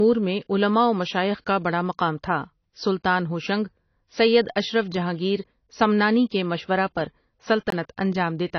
میں علما و مشائخ کا بڑا مقام تھا، سلطان ہوشنگ سید اشرف جہانگیر سمنانی کے مشورہ پر سلطنت انجام دیتا